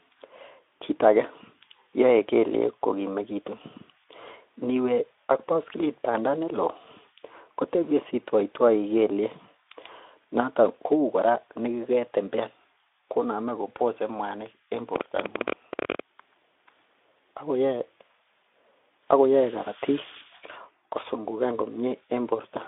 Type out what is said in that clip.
Kit age yoe kelyeeg kokimegitu iniwe ak baskilit bandaa neloo kotebie sitwatwoii kelyeek notoon kouu kora negu ketembean konamei kobose mwanik en borto Ako yoei korotiik kosingugan komie en borto